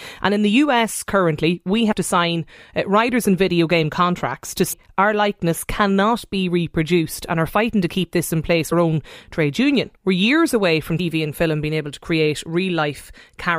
And in the US currently, we have to sign uh, writers and video game contracts to say our likeness cannot be reproduced and are fighting to keep this in place our own trade union. We're years away from TV and film being able to create real life